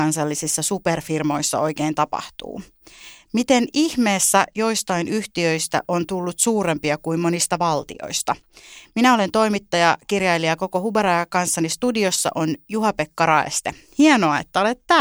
ylikansallisissa superfirmoissa oikein tapahtuu? Miten ihmeessä joistain yhtiöistä on tullut suurempia kuin monista valtioista? Minä olen toimittaja, kirjailija Koko Hubera ja kanssani studiossa on Juha-Pekka Raeste. Hienoa, että olet